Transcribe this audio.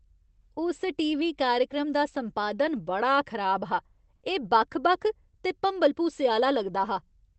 उस टीवी कार्यक्रम दा संपादन बड़ा खराब हा। एह् बक्ख बक्ख ते भंबल भूसे आह्‌ला लगदा हा।